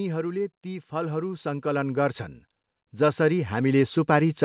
तिनीहरूले ती फलहरू सङ्कलन गर्छन् जसरी हामीले सुपारी चबाउँछौँ।